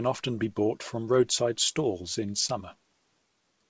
often be bought from roadside stalls in summer